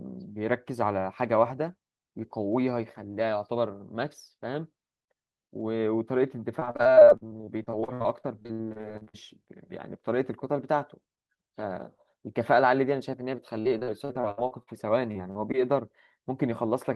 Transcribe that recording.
بيركز على حاجة واحدة يقويها يخليها يعتبر ماكس فاهم و- وطريقة الدفاع بقى بيطورها اكتر بال بش يعني بطريقة الكتل بتاعته ف- الكفاءة العالية دي انا شايف ان هي بتخليه يقدر يسيطر على الموقف في ثواني يعني هو بيقدر ممكن يخلص لك